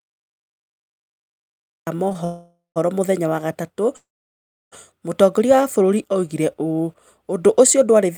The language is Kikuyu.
a mohoro mũthenya wa gatatũ, mũtongoria wa bũrũri oigire ũũ: "Ũndũ ũcio ndwarĩ